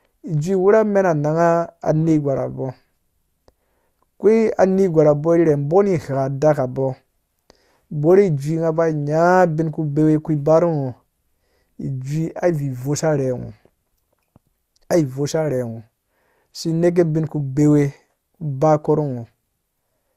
ijui awura amen anangha a netigwar abɔɔ koyi anergwar abɔɔ rhere bɔ ni gha dak abɔɔ bor ijui ngha ba nya ubin bewe ku baru ngho ijui aivi vosa rhengho ai vosa rhengho si neke ubin ku bewe ubakpo ru ngha.